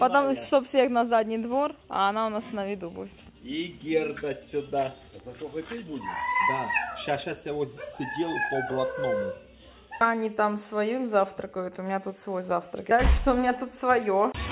Потому что всех на задний двор, а она у нас на виду будет. И Герда сюда. Это кофе пить будем? Да. Сейчас, сейчас я его сидел по блатному. Они там своим завтракают, у меня тут свой завтрак. Так что у меня тут свое.